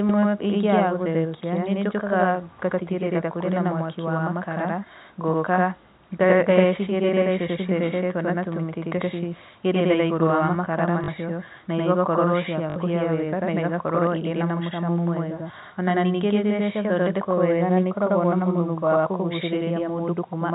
Rĩmwe ingĩaga gũtherũkia, nĩ ndigagĩrĩra ndina mwaki wa makara, ngoka ngacigĩrĩra ĩcio ithecetwo na tũmĩtĩ, ngaciigĩrĩra igũrũ wa makara macio, na igakorwo cia kũhĩa wega, na ĩgakorwo ciĩna mũcamo mwega. Onaningĩ rĩrĩa ciathondekwo wega nĩ ikoragwo na mũrukĩ wa kũgucĩrĩria mũndũ kuuma